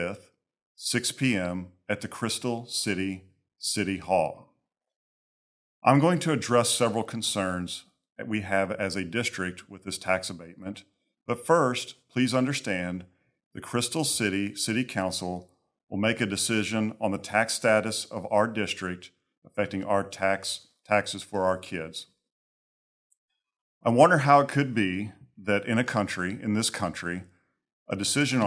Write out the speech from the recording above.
6 p.m. at the Crystal City City Hall. I'm going to address several concerns that we have as a district with this tax abatement. But first, please understand the Crystal City City Council will make a decision on the tax status of our district affecting our tax taxes for our kids. I wonder how it could be that in a country, in this country, a decision